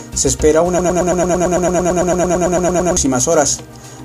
Se espera una próximas horas.